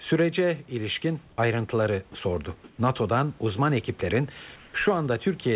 Sürece ilişkin ayrıntıları sordu. NATO'dan uzman ekiplerin şu anda Türkiye'de